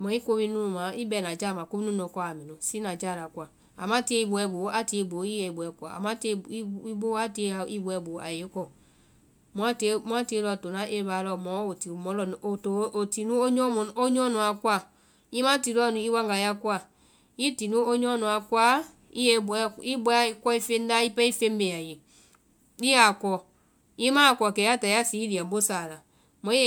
Mɔ i ko mɛɛ nu nu ma, i bɛnajáa ma komua koa a mɛnu, sinajáa a koa, a ma tie i bɔɛ boo a tie i boo i yɛ i bɔɛ kɔ, ama tie i boo a tie i bɔɛ boo a yɛ i koa. Muã tie lɔɔ tona area lɔ, mɔ wo wo ti nu wo nyɔɔ nu a koa, i ma ti lɔɔ nu i waŋga a koa, i ti nu wo nyɔɔ nua koa, i bɔɛ a kɔe feŋ nda i pɛɛ i feŋ bee a ye. I ya kɔ, i ma a kɔ kɛ ya táa sii i liambo sa a la, mɔ